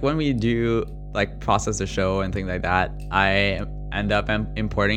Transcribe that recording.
when we do like process the show and things like that, I end up importing